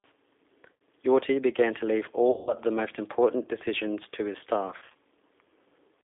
Yorty began to leave all but the most important decisions to his staff.